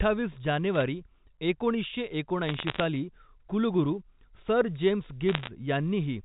अठ्ठावीस जानेवारी एकोणीसशे एकोणऐंशी साली कुलगुरू सर जेम्स गिब्ज यांनीही